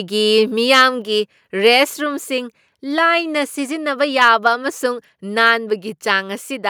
ꯃꯤꯌꯥꯝꯒꯤ ꯔꯦꯁꯠꯔꯨꯝꯁꯤꯡ ꯂꯥꯏꯅ ꯁꯤꯖꯤꯟꯅꯕ ꯌꯥꯕ ꯑꯃꯁꯨꯡ ꯅꯥꯟꯕꯒꯤ ꯆꯥꯡ ꯑꯁꯤꯗ